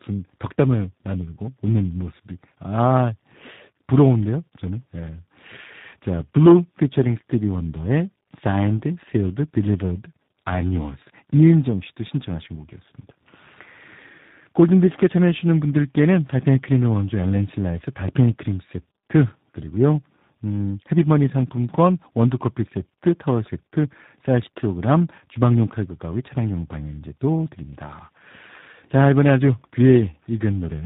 무슨 덕담을 나누고 웃는 모습이 아 부러운데요 저는 예. 자 블루 피처링 스티비 원더의 Signed, Sealed, Delivered, I'm Yours 이은정 씨도 신청하신 곡이었습니다. 골든디스크에 참여해주시는 분들께는 달팽이 크림의 원조 엘렌실라에서 달팽이 크림 세트 드리고요. 음, 해비머니 상품권, 원두커피 세트, 타월 세트, 쌀 10kg, 주방용 칼그 가위, 차량용 방향제도 드립니다. 자, 이번에 아주 귀에 익은 노래